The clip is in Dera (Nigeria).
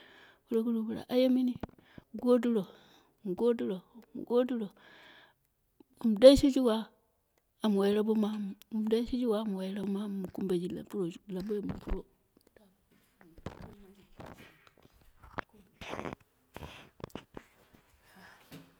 puroguruwu bɨla ayemɨni, mɨ goduro, mɨ godɨro, mɨ godɨro wom dai shiji wa am wai ŋabo mamu, wom dai shiji wa am wai zabo mamu mɨ kumbeji la bo la puro.